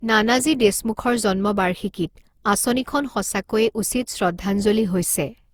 নানাজী দেশমুখৰ জন্ম বাৰ্ষিকীত আঁচনিখন সঁচাকৈয়ে উচিত শ্ৰদ্ধঞ্জলি হৈছে